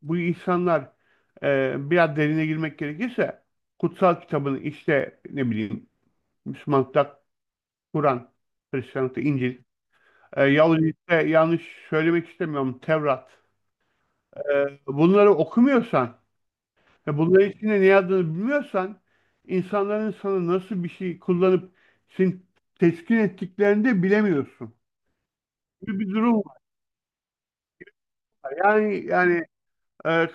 bu insanlar e, biraz derine girmek gerekirse kutsal kitabını işte ne bileyim Müslümanlıkta Kur'an, Hristiyanlıkta İncil, e, Yahudilikte yanlış söylemek istemiyorum Tevrat. E, bunları okumuyorsan ve bunların içinde ne yazdığını bilmiyorsan insanların sana nasıl bir şey kullanıp seni teskin ettiklerini de bilemiyorsun. Böyle bir durum var. Yani yani e,